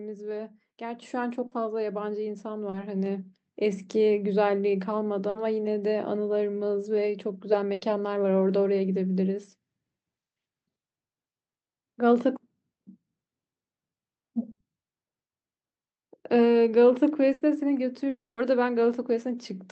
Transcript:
ve gerçi şu an çok fazla yabancı insan var. Hani eski güzelliği kalmadı ama yine de anılarımız ve çok güzel mekanlar var orada oraya gidebiliriz. Galata Ee, Galata Kulesi'ne seni götürürüm. arada ben Galata Kulesi'ne çıktım.